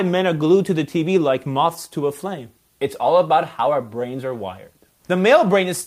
men are glued to the TV like moths to a flame? It's all about how our brains are wired. The male brain is